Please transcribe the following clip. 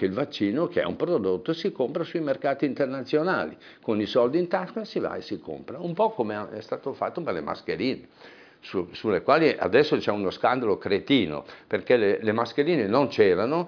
il vaccino, che è un prodotto, si compra sui mercati internazionali con i soldi in tasca si va e si compra, un po' come è stato fatto per le mascherine su, sulle quali adesso c'è uno scandalo cretino, perché le, le mascherine non c'erano,